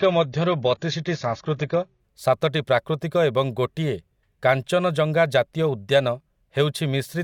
ମଧ୍ୟରୁ ବତିଶିଟି ସାଂସ୍କୃତିକ, ସାତଟି ପ୍ରାକୃତିକ ଏବଂ ଗୋଟିଏ, କାଞ୍ଚନଯଙ୍ଗା ଜାତୀୟ ଉଦ୍ୟାନ, ହେଉଛି ମିଶ୍ରିତ